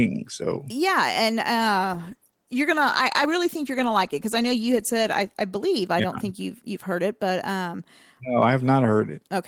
King. So yeah, and uh, you're gonna I, I really think you're gonna like it because I know you had said I, I believe I yeah. don't think you've you've heard it, but um No, I have not heard it. Okay.